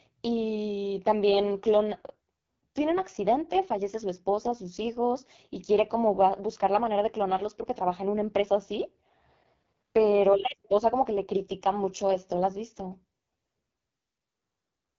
y también clon... tiene un accidente, fallece su esposa, sus hijos y quiere como ba- buscar la manera de clonarlos porque trabaja en una empresa así, pero la esposa como que le critica mucho esto, ¿la has visto?